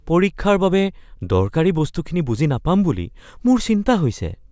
পৰীক্ষাৰ বাবে দৰকাৰী বস্তুখিনি বুজি নাপাম বুলি মোৰ চিন্তা হৈছে।